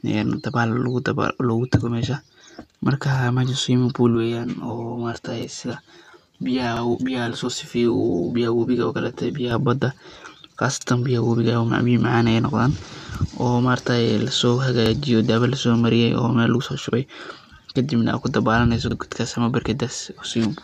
dabaal loogu tago meesha, marka meesha [swimming pool] weeyan oo Sida biyaha lasoo sifeeye biyaha wabiga oo kaleete, biyaha Bada, qasatan biyaha wabiga biya macaan ayeey noqdaan, oo lasoo hagaajiye, daawa lasoo mariye oo meel lugu soo shube, kadibna aad kudabalaneyso goodkaas oo berkadaas[swimming